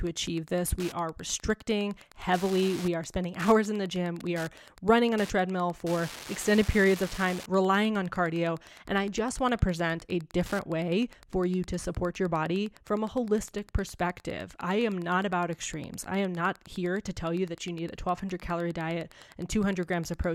to achieve this. We are restricting heavily. We are spending hours in the gym. We are running on a treadmill for extended periods of time, relying on cardio. And I just want to present a different way for you to support your body from a holistic perspective. I am not about extremes. I am not here to tell you that you need a 1200 calorie diet and 200 grams of